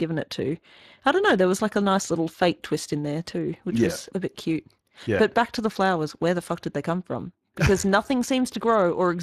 given it to. I don't know, there was like a nice little fate twist in there too, which yeah. was a bit cute. Yeah. But back to the flowers, where the fuck did they come from? Because nothing seems to grow or